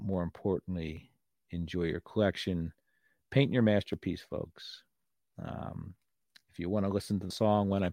more importantly, enjoy your collection. Paint your masterpiece, folks. Um, if you want to listen to the song when I